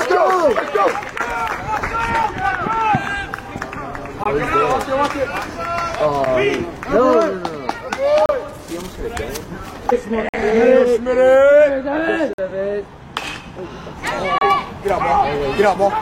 go. Let's go. Watch it, watch it, watch it. Oh, no, no, no. Yes, Smitty! Yes, Smitty! Get up, ball. Get up, ball.